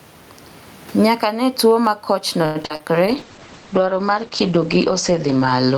Nyaka ne tuo makochno chakre, dwaro mar kidogi osedhi malo.